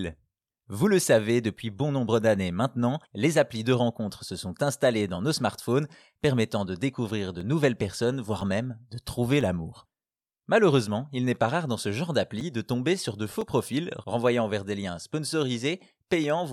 Vous le savez, depuis bon nombre d'années maintenant, les applis de rencontre se sont installées dans nos smartphones, permettant de découvrir de nouvelles personnes, voire même de trouver l'amour. Malheureusement, il n'est pas rare dans ce genre d'appli de tomber sur de faux profils renvoyant vers des liens sponsorisés, payants,